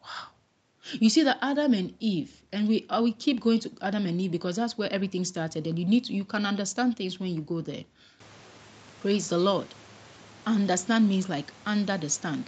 Wow. You see that Adam and Eve, and we uh, we keep going to Adam and Eve because that's where everything started, and you need to, you can understand things when you go there. Praise the Lord. Understand means like understand,